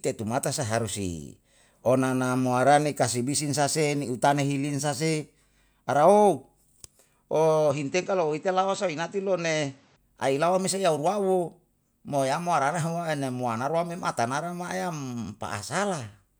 itetumata saharusi onana muarane kasibi sinsa sen ni utane hilin sa se, arao, ohinteka lou ite ilawa hinati lone ailawaa mesa rau uwa'uwo, mo yam mo hara hara ene muwanaru me matanara nae yam paasala,